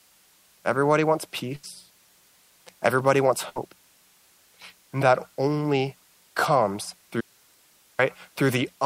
Everybody wants peace. Everybody wants hope. And that only comes through right? Through the